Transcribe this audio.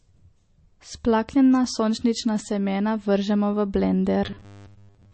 Splaknjena sončnična semena vržemo v blender.